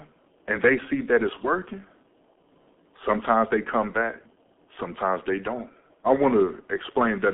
and they see that it's working, sometimes they come back, sometimes they don't. I want to explain that